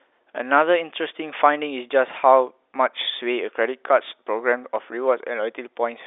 another interesting finding is just how much sway A credit card's programme of rewards and loyalty points